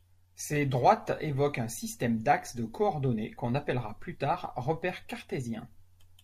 Ces droites évoquent un système d'axes de coordonnées qu'on appellera plus tard repère cartésien.